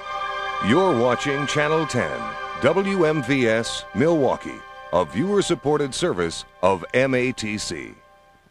You're watching Channel 10, WMVS, Milwaukee, a viewer supported service of MATC.